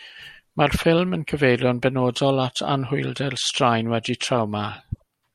Mae'r ffilm yn cyfeirio'n benodol at Anhwylder Straen Wedi Trawma.